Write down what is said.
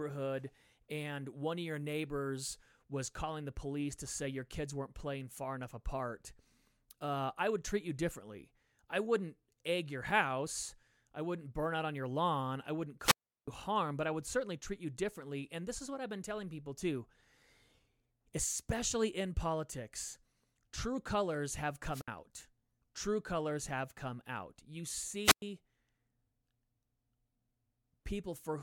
neighborhood, and one of your neighbors was calling the police to say your kids weren't playing far enough apart, uh, I would treat you differently. I wouldn't egg your house. I wouldn't burn out on your lawn. I wouldn't harm, but I would certainly treat you differently. And this is what I've been telling people too, especially in politics. True colors have come out true colors have come out. You see people for